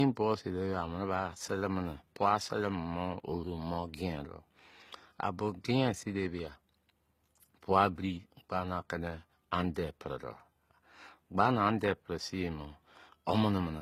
bo sin de bia, amini ba pua sili mini pua sili mumo oru mo gien do. A bo gien sin de bia, pua biri gbaa na kini anfe pri do gba ni ande pri sin ibọ womini mini